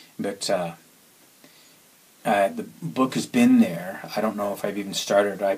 but uh, uh, the book has been there. I don't know if I've even started. I